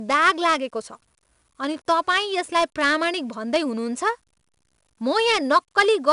दाग लागेको छ अनि तपाईँ यसलाई प्रामाणिक भन्दै हुनुहुन्छ ? म यहाँ नक्कली